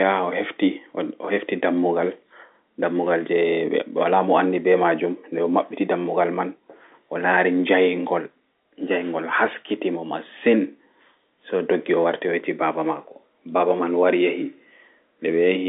o hefti ɗammugal wala mo anɗi ɓe maajum nɗe o maɓɓiti ɗammugal maajum o laari jai'ngol jai'ngol man haski mo masin se o ɗoggi o warti o yecci ɓaɓa man ɓaɓa man wari yeyi